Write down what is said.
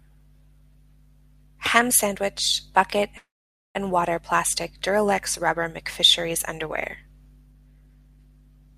Ham sandwich, bucket and water plastic Duralex rubber McFisheries underwear.